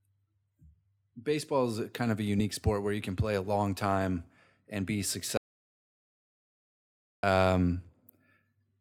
baseball is kind of a unique sport where you can play a long time and be successful Um,